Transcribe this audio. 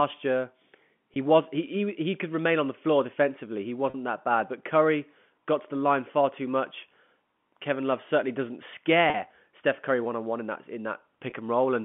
last year. He was he, he he could remain on the floor defensively. He wasn't that bad, but Curry got to the line far too much. Kevin Love certainly doesn't scare Steph Curry one on one in that in that pick and roll. And